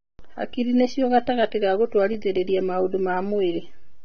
Hakiri nĩcio gatagatĩ ka gũtwarithiria maũndũ ma mwĩrĩ.